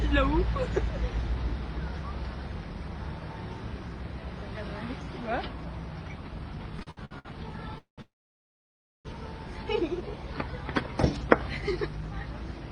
What?